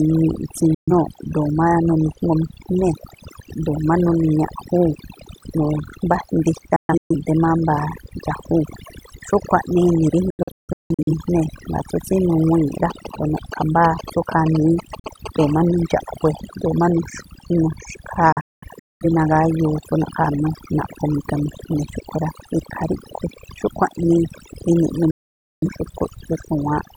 tsiñúu̱ꞌ, ꞌdu̱u̱ má nuni̱jŋumijnée̱, ꞌdu̱u̱ má nuni̱ ñaꞌjúu̱n, mbájndi itamii̱ de mámbaa dxájúu̱n, xúꞌkhui̱ aꞌnii ríjndo̱o̱ tsú nuni̱ꞌnumijnée̱. Jngáa̱ tsú tsínuwii̱nꞌ rá, o̱ na̱ꞌkha̱ mbáá tsú khaníí ꞌdu̱u̱ má nundxa̱ꞌjue̱, ꞌdu̱u̱ má nuxkháa̱, mú rí nagáyuu tsú na̱ꞌkha̱nú, naꞌphu̱mi̱ga̱mijne̱ xúꞌkhui̱ rá. Ikhaa ríꞌkhui̱, xúꞌkhui̱ aꞌnii ini̱ꞌnumijná xu̱kúꞌ, tsú xu̱wáánꞌ.